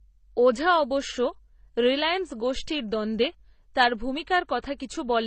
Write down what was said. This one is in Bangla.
ওঝা অবশ্য, রিলায়েন্স গোষ্ঠীর দ্বন্দ্বে, তাঁর ভূমিকার কথা কিছু